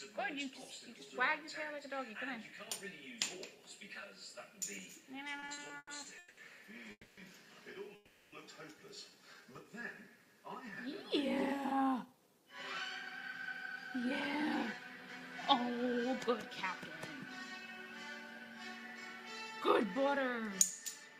You just, you just wag your tail like a doggy. Come on. You can't really use yours because that would be no, no, no, exhausting. Mm. It all looked hopeless, but then I had. Yeah. Yeah. Oh, good captain. Good butter.